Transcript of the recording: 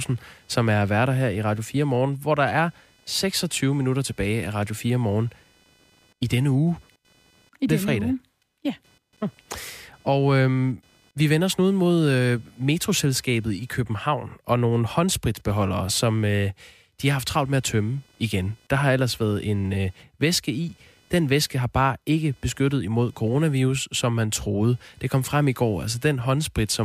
som er værter her i Radio 4 Morgen, hvor der er 26 minutter tilbage af Radio 4 Morgen i denne uge. I det er fredag. Uge. Ja. Og øhm, vi vender os nu mod øh, metroselskabet i København og nogle håndspritbeholdere, som øh, de har haft travlt med at tømme igen. Der har ellers været en øh, væske i. Den væske har bare ikke beskyttet imod coronavirus, som man troede. Det kom frem i går, altså den håndsprit, som